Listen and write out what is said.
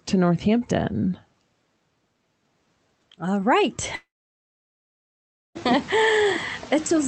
to Northampton? All right. it was